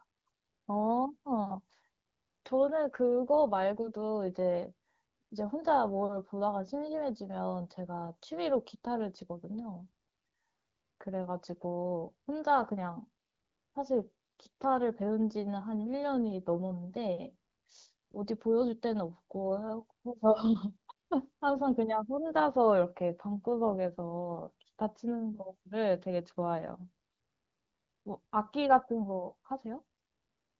어, 어. 저는 그거 말고도 이제, 이제 혼자 뭘 보다가 심심해지면 제가 취미로 기타를 치거든요. 그래가지고 혼자 그냥 사실 기타를 배운 지는 한 1년이 넘었는데 어디 보여줄 데는 없고 해서 항상 그냥 혼자서 이렇게 방구석에서 기타 치는 거를 되게 좋아해요. 뭐 악기 같은 거 하세요?